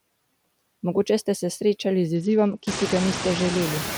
Mogoče ste se srečali z izzivom, ki si ga niste želeli.